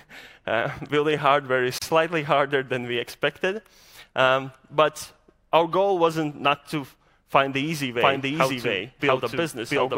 uh, building hardware is slightly harder than we expected. Um, but our goal wasn't not to find the easy way how to build a business. Our